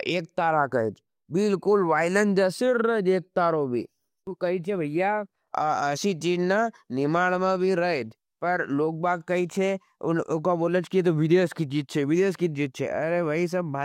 एक तारा कहजं, बीलकूल वाइलिन जैसर रहे हज। एक तारो भी, तो कही हज भाईया, आसी चीज ना, निमाल मां भी रहे हज। पर लोक उनका बॉलेट की तो विदेश की चीच चे, विदेश की चीच चे अरे भाई सब